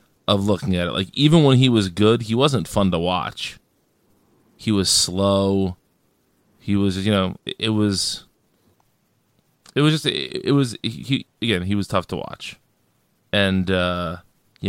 of looking at it. Like even when he was good, he wasn't fun to watch. He was slow. He was, you know, it, was. It was just, it, it was he again. He was tough to watch, and uh, you